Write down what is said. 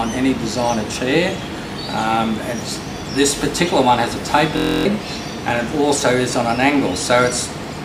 on any designer chair. Um, this particular one has a tapered leg and it also is on an angle. So it's